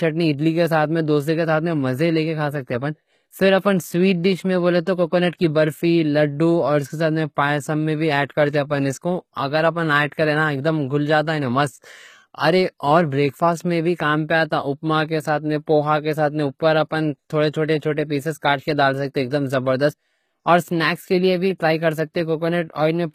چٹنی، اِڈلی کے ساتھ میں، دوسے کے ساتھ میں، مزے لے کے کھا سکتے ہیں۔ پھر اپن سویٹ ڈش میں بولے تو کوکنٹ کی برفی، لڈو، اور اس کے ساتھ میں پایسم میں بھی ایڈ کرتے ہیں۔ اگر اپن ایڈ کرے نا، اگدم گھل جاتا ہے۔ اور بریک فاسٹ میں بھی کام پہ آتا ہے، اُپما کے ساتھ میں، پوہا کے ساتھ میں، اوپر اپن تھوڑے چھوٹے چھوٹے پِیسز کٹ کے ڈال سکتے ہیں، اگدم زبردست۔ اور سنیکس کے لیے بھی ٹرائی کر سکتے ہیں۔ کوکنٹ آئل میں